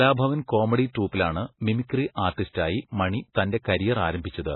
Kalabhavan comedy ട്രൂപ്പിലാണ് mimicry ആർട്ടിസ്റ്റായി മണി തൻ്റെ കരിയർ ആരംഭിച്ചത്.